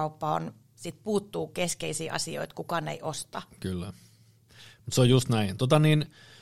on, sit puuttuu keskeisiä asioita, kukaan ei osta. Kyllä. Mut se on just näin. Tota niin,